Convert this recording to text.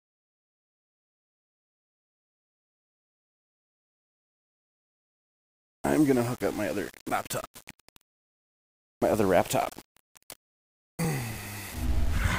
I'm gonna hook up my other laptop. My other laptop.